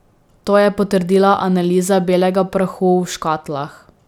To je potrdila analiza belega prahu v škatlah.